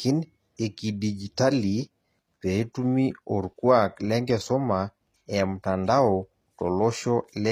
ekidijitali peetumi orkuak lenkisuma emtandao tolosho le